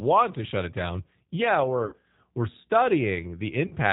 want to shut it down. Yeah, we're, we're studying the impacts